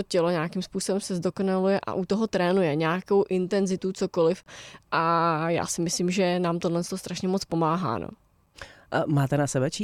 tělo nějakým způsobem se zdokonaluje a u toho trénuje nějakou intenzitu, cokoliv a já si myslím, že nám tohle to strašně moc pomáhá. No. A máte na sebe